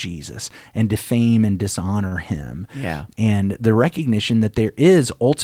Jesus and defame and dishonor him. Yeah. And the recognition that there is